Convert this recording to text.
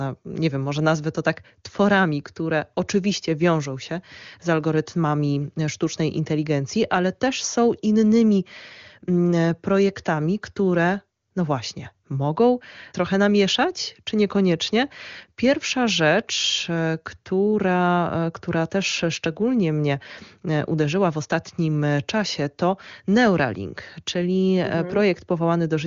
nie wiem, może nazwę to tak, tworami, które oczywiście wiążą się z algorytmami e, sztucznej inteligencji, ale też są innymi mm, e, projektami, które, no właśnie, mogą trochę namieszać, czy niekoniecznie, Pierwsza rzecz, e, która, e, która też szczególnie mnie e, uderzyła w ostatnim czasie, to Neuralink, czyli mhm. projekt powołany do